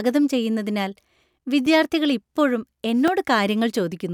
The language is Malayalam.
സ്വാഗതം ചെയ്യുന്നതിനാൽ വിദ്യാർത്ഥികൾ ഇപ്പോഴും എന്നോട് കാര്യങ്ങൾ ചോദിക്കുന്നു.